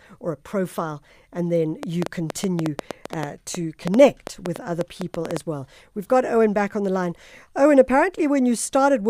or a profile, and then you continue uh, to connect with other people as well. We've got Owen back on the line. Owen, apparently, when you started